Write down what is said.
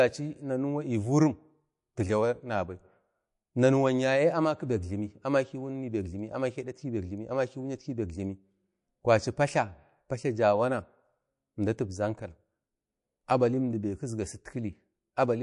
dachi nanuwa ə vurum jlawa nabai nanwan yaye amaki bek jlimi amak wunni fik limi amaki ə datki fik jlimi amaki wu'yatki fik jlimi kwachi patla dawana əmda tikzankal abalindi bai kizga sitkili abalindi